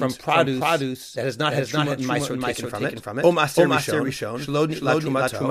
from produce that has not had Truma and Maisro taken from it. O Maser Rishon, Nitla